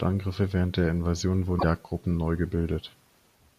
U-Boot-Angriffe während der Invasion wurden Jagdgruppen neu gebildet.